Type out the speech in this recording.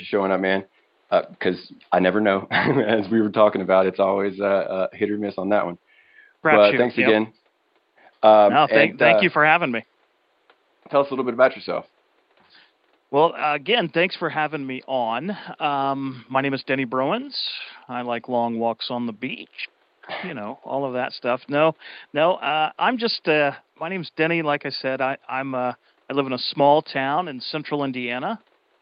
you showing up, man. Because uh, I never know, as we were talking about, it's always uh, uh hit or miss on that one. But, thanks yep. again. Um, no, thank and, thank you uh, for having me. Tell us a little bit about yourself. Well, again, thanks for having me on. Um, my name is Denny Broens. I like long walks on the beach you know, all of that stuff. No, no, uh, I'm just, uh, my name's Denny. Like I said, I, I'm, uh, I live in a small town in central Indiana.